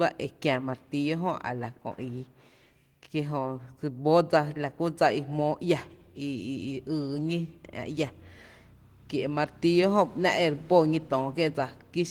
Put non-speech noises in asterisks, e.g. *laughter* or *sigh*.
ba e kiä martillo jö a la kö ii, kí jö bódsa la kú i jmóó iä, la jyn i yy ñí ä’ iá kie’ *noise* martillo jö ba ‘nⱥ’ e bí ñí töó kié’ dsa kí